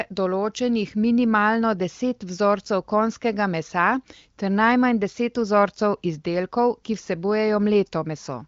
določenih minimalno deset vzorcev konjskega mesa ter najmanj deset vzorcev izdelkov, ki vsebujejo mleto meso.